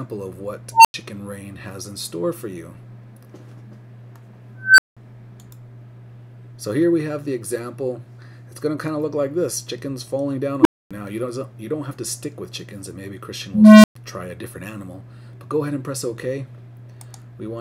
of what Chicken Rain has in store for you. So here we have the example. It's going to kind of look like this. Chickens falling down Now, you don't, you don't have to stick with chickens, and maybe Christian try a different animal. But go ahead and press OK. We want